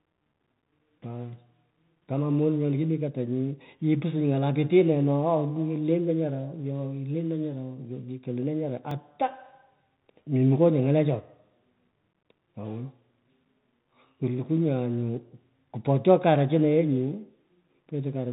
aa. Kama moning nyoni kimiii katanyi, ipusto nyu ng’ala pitinan lo ee, oo tentei nyara oo, lente nyara oo, kolenee nyara ata. Memukonye ng’alechona. Owoi. Kuluku nya nyu kupotye karachina yee nyuu, petei